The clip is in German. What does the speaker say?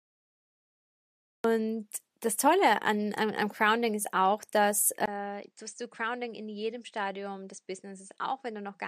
Und das Tolle an, an, am Crowning ist auch, dass, äh, dass du Crowning in jedem Stadium des Businesses, auch wenn du noch gar